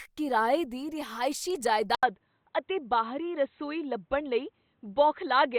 ਕਿਰਾਏ ਦੀ ਰਿਹਾਇਸ਼ੀ ਜਾਇਦਾਦ ਅਤੇ ਬਾਹਰੀ ਰਸੋਈ ਲੱਭਣ ਲਈ ਬੌਖਲਾ